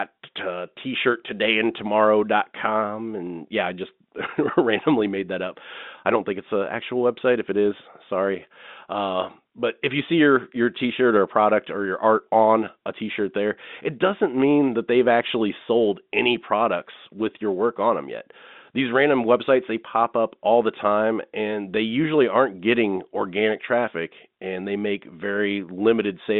and yeah, I just randomly made that up. I don't think it's an actual website. If it is, sorry. Uh, but if you see your your t-shirt or product or your art on a t-shirt there it doesn't mean that they've actually sold any products with your work on them yet these random websites they pop up all the time and they usually aren't getting organic traffic and they make very limited